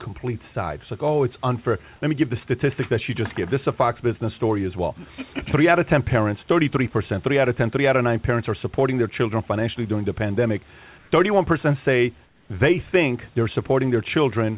complete side. It's like, oh, it's unfair. Let me give the statistic that she just gave. This is a Fox Business story as well. Three out of 10 parents, 33%, three out of 10, three out of nine parents are supporting their children financially during the pandemic. 31% say they think they're supporting their children